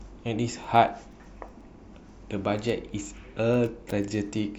at its heart the budget is A strategic